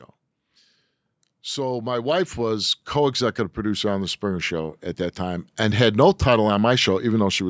So my wife was co-executive producer on the Springer show at that time and had no title on my show, even though she